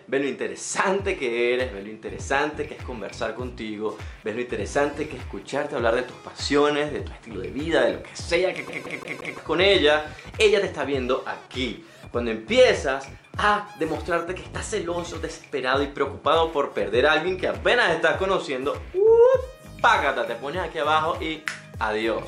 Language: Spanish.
ve lo interesante que eres, ve lo interesante que es conversar contigo, ve lo interesante que es escucharte hablar de tus pasiones, de tu estilo de vida, de lo que sea que con ella. Ella te está viendo aquí. Cuando empiezas a demostrarte que estás celoso, desesperado y preocupado por perder a alguien que apenas estás conociendo, uh, te pones aquí abajo y adiós.